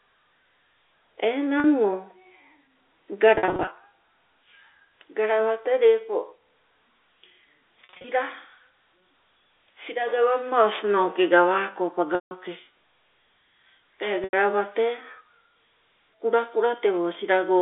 enang o galawa, galawa tee lepo sila, sila gawamma osinoke gawako pangauke, tee galawa tee kulakula tewo silago